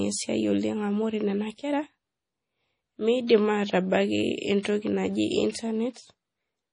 amu ore nona kera midim atabaki entoki naji internet